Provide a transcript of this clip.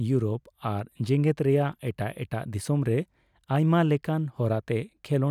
Europe ᱟᱨ ᱡᱮᱜᱮᱫ ᱨᱮᱭᱟᱜ ᱮᱴᱟᱜ ᱮᱴᱟᱜ ᱫᱤᱥᱚᱢ ᱨᱮ ᱟᱭᱢᱟ ᱞᱮᱠᱟᱱ ᱦᱚᱨᱟᱛᱮ ᱠᱷᱮᱞᱳᱰ